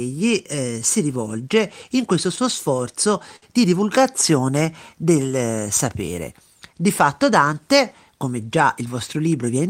egli eh, si rivolge in questo suo sforzo di divulgazione del eh, sapere. Di fatto Dante come già il vostro libro vi ha